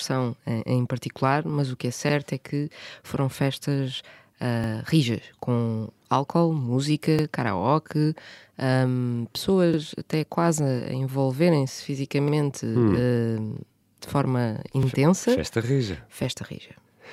são em, particular, mas o que é certo é que foram festas uh, rijas, com álcool, música, karaoke, um, pessoas até quase a envolverem-se fisicamente. Hum. Uh, de forma intensa. Festa Rija. Festa Rija.